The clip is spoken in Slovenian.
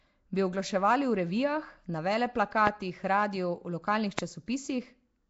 Bi oglaševali v revijah, na veleplakatih, radiu, v lokalnih časopisih?